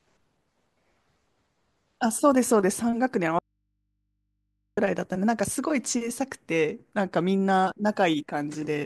あ、そうです、そうです。3学年合わくらいだったんで、なんかすごい小さくて、なんかみんな仲いい感じで